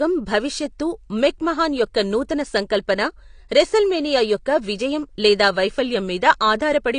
భవిష్యత్తు, McMahon యొక్క నూతన సంకల్పన, రెసల్మేనియా యొక్క విజయం లేదా వైఫల్యం మీద ఆధారపడి